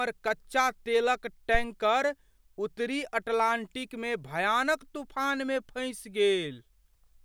कच्चा तेलक टैंकर उत्तरी अटलान्टिकमे भयानक तूफानमे फँसि गेल।